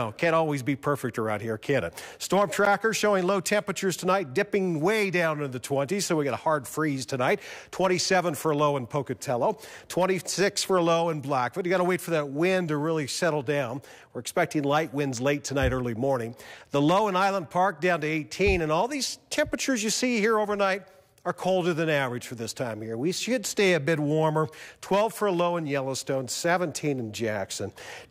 can't always be perfect around here, can it? Storm tracker showing low temperatures tonight, dipping way down into the 20s, so we got a hard freeze tonight. 27 for low in Pocatello, 26 for low in Blackfoot. You got to wait for that wind to really settle down. We're expecting light winds late tonight, early morning. The low in Island Park down to 18, and all these temperatures you see here overnight, are colder than average for this time of year. We should stay a bit warmer, 12 for a low in Yellowstone, 17 in Jackson.